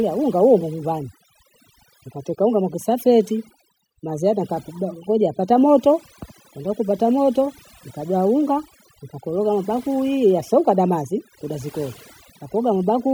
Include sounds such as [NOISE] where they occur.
unga huo manyumbani, nikateka unga mwa kisafeti maziata [HESITATION] ngoja pata moto, kendelea kupata moto, nikabwaa unga, nikakoroga na kibakuli ila sio kwa damazi, kodazikoe, kakooga mubakui,